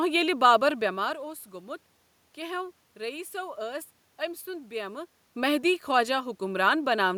ییٚلہِ بابر بیمار اوس گوٚمُت کینٛہو رئیسوں ٲس أمۍ سُنٛد بیمہٕ مہدی خواجہ حُکُمران بناونٕچ